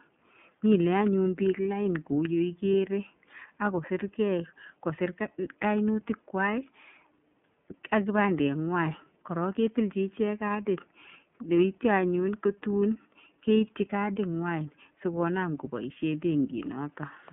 Minei anyun bik lain kou yeikere, akosirgei, kosir kainautikwak ak kibandenwa, korok ketilchi ichek kadit yeityo anyun ko tun keibchi kaditnwa sikonam kotai benkinoto